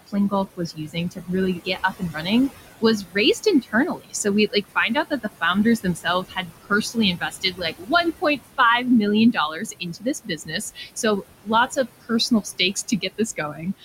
Fling Golf was using to really get up and running was raised internally. So we like find out that the founders themselves had personally invested like $1.5 million into this business. So lots of personal stakes to get this going.